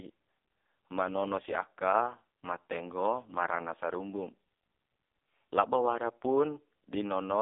ma nono si aka ma tenggo ma rana sarumbum labo wara pun di nono